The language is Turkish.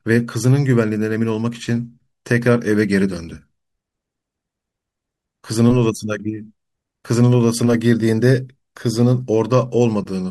ve kızının güvenliğinden emin olmak için tekrar eve geri döndü. Kızının odasına gi- kızının odasına girdiğinde kızının orada olmadığını